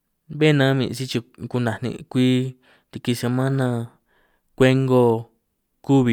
Bé nan min sichu' ku'naj nin' kwi riki semana kwe'ngo, kubij,